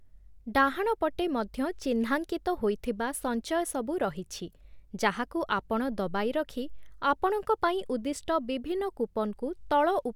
ଡାହାଣ ପଟେ ମଧ୍ୟ ଚିହ୍ନାଙ୍କିତ ହୋଇଥିବା ସଞ୍ଚୟସବୁ ରହିଛି, ଯାହାକୁ ଆପଣ ଦବାଇ ରଖି ଆପଣଙ୍କ ପାଇଁ ଉଦ୍ଦିଷ୍ଟ ବିଭିନ୍ନ କୁପନ୍‌କୁ ତଳଉପର